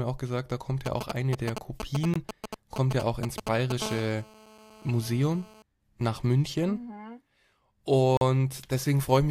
wir auch gesagt, da kommt ja auch eine der Kopien, kommt ja auch ins Bayerische Museum nach München. Mhm. Und deswegen freue ich